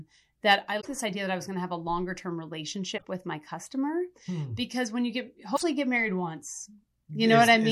that I this idea that I was going to have a longer term relationship with my customer. Hmm. Because when you get, hopefully, get married once, you know is, what I mean?